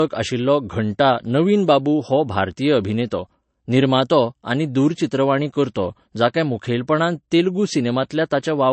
आशिल्लो घण्टा नवीन बाबू हो भारतीय अभिनेतो, निर्मातो आनी दूरचित्रवाणी कर्तो जाका मुखेलपणान तेलुगू सिनेमांतल्या ताच्या